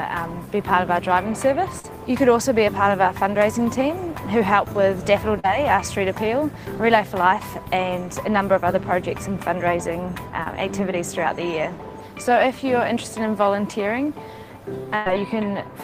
um, be part of our driving service. You could also be a part of our fundraising team who help with Daffodil Day, our street appeal, Relay for Life and a number of other projects and fundraising um, activities throughout the year. So if you're interested in volunteering, uh, you can